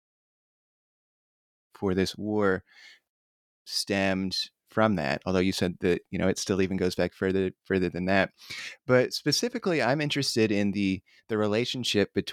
because it seemed like a lot of the causes for this war stemmed from that although you said that you know it still even goes back further further than that but specifically i'm interested in the the relationship